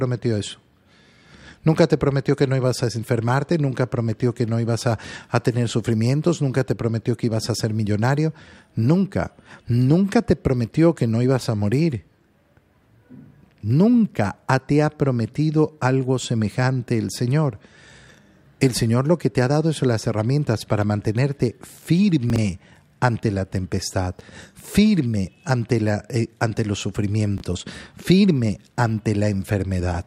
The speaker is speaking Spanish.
prometió eso. Nunca te prometió que no ibas a enfermarte, nunca prometió que no ibas a, tener sufrimientos, nunca te prometió que ibas a ser millonario, nunca. Nunca te prometió que no ibas a morir. Nunca te ha prometido algo semejante el Señor. El Señor lo que te ha dado son las herramientas para mantenerte firme ante la tempestad, firme ante, la, eh, ante los sufrimientos, firme ante la enfermedad.